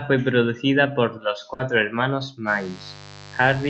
fue producida por los cuatro hermanos Miles: Harry,